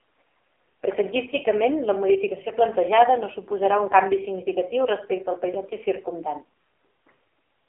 Paisatgísticament la modificació plantejada no suposarà un canvi significatiu respecte al paisatge circumdant.